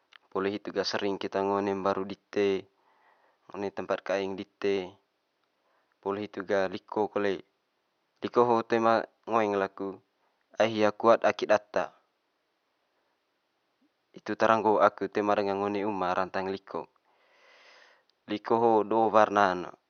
popli hitu gah sering keta ngo one mbaru dite ngo one tempat kaeng dite, poli hitu gah liko kole. Liko ho toe ma ngoeng laku ai hia kuat akit ata, itu tara nggo aku toe ma danga ngo one uma rantang liko. Liko ho do warna'n ne,